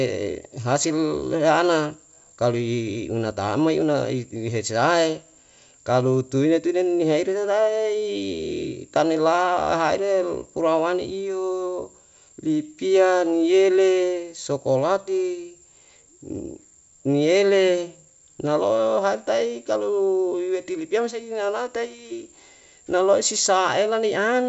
hasil leana, kalu i una tam maiuna ititi hesilae, kalu tuine tuine neni hairi na tae i tanela haire pulawane iyo, lipiya, niyele, sokolate, niyele nalo'o hartai kalu iweti lipia masai inalata'i nalo'o si saele ni an,